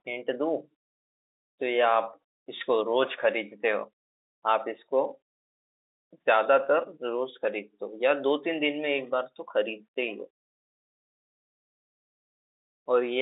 hint दूं तो ये आप इसको रोज खरीदते हो आप इसको ज्यादातर रोज खरीदते हो या दो तीन दिन में एक बार तो खरीदते ही हो और ये